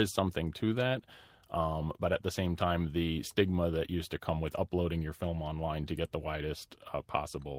is something to that. Um, but at the same time, the stigma that used to come with uploading your film online to get the widest uh, possible